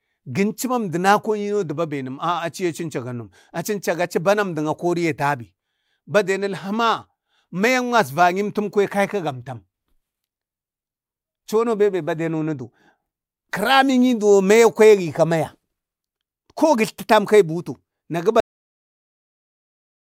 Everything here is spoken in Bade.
gənchu ma ənda akoŋi dəba benam. A'a achuno anchaga ənnom. A chi anchaga achi bana əmdan akorika dabi. Dade alha ma mayak masvaŋi əmtan kwaya kaika amtam. Chono beube badeu unudu, kəramiŋi duwon maya kwaya agika maya, ko gatlka tamka, i butu, ka